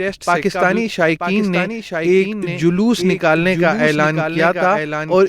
test سے قبل پاکستانی شائقین نے ایک جلوس نکالنے کا اعلان